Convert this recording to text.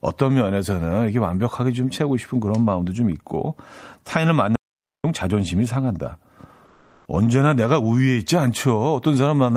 어떤 면에서는 이게 완벽하게 좀 채우고 싶은 그런 마음도 좀 있고, 타인을 만날 자존심이 상한다. 언제나 내가 우위에 있지 않죠. 어떤 사람